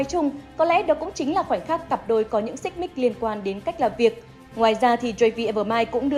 chung. Có lẽ đó cũng chính là khoảnh khắc cặp đôi có những xích mích liên quan đến cách làm việc. Ngoài ra thì JP Evermind cũng đưa